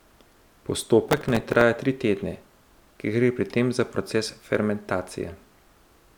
Postopek naj traja tri tedne, ker gre pri tem za proces fermentacije.